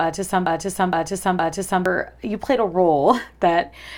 uh, were you played a role that